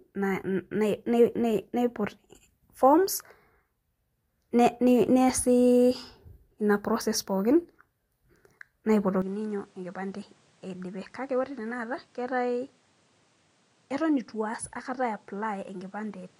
nai naiput forms neesi process naipotokini inkipande eidipe. kake ore tenekata, keetae, eton eitu aas aikata iji, ae apply enkipande